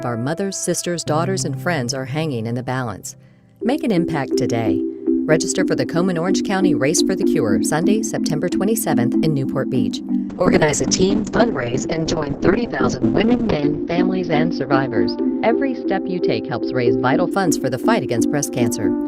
our mothers, sisters, daughters, and friends are hanging in the balance. Make an impact today. Register for the Komen Orange County Race for the Cure, Sunday, September 27th in Newport Beach. Organize a team, fundraise, and join 30,000 women, men, families, and survivors. Every step you take helps raise vital funds for the fight against breast cancer.